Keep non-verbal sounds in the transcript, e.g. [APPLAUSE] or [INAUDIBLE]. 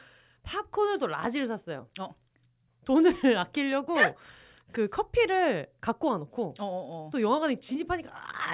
팝콘을 또 라지를 샀어요. 어. 돈을 [LAUGHS] 아끼려고. 그 커피를 갖고 와놓고 어, 어, 어. 또 영화관에 진입하니까 아